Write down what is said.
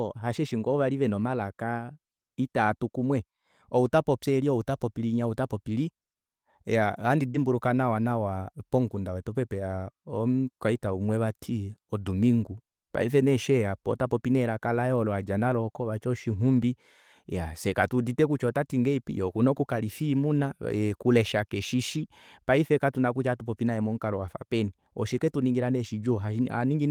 asheeshi ngoo vali vena omalaka itaatu kumwe ou tapopi eeli ou tapopi linya ou tapopi lii iyaa andi dimbuluka nawa nawa pomukunda wetu okwali peya omukwaita umwe vati odumingu paife nee eshi eyapo ota popi nee elaka laye olo adja nalo oko vati oshinghumbi iyaa fyee katuudite kutya otati ngahelipi yee okuna okukalifa oimuna kulesha keshishi paife katuna kutya ohatupopi naye momukalo wafapeni osheketuningila nee shidjuu ohaningi